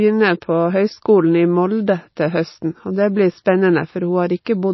begynne på høyskolen i Molde til høsten, og det blir spennende, for hun har ikke